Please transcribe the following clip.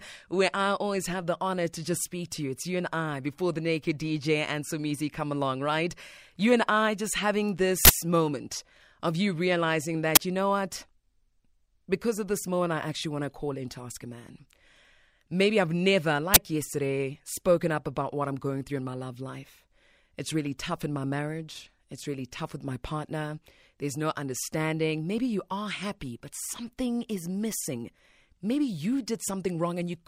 where I always have the honor to just speak to you. It's you and I before the naked DJ and Somizi come along, right? You and I just having this moment of you realizing that, you know what? because of this moment, I actually want to call in to ask a man. Maybe I've never, like yesterday, spoken up about what I'm going through in my love life. It's really tough in my marriage. It's really tough with my partner. There's no understanding. Maybe you are happy, but something is missing. Maybe you did something wrong and you